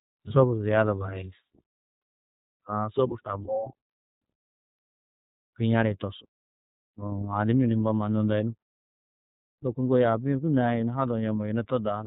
sobur ziyeda barayini. Aã sobur tamoó, kiŋari-ĩ tosu. Uũ adimmi ni mbo mannu yunu unda yun. Lôko ŋgo yaabi-ĩ hûi naĩ yunu haduũ yemma, yunu to da hunã